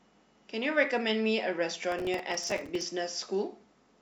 can you recommend me a restaurant near Essec Business School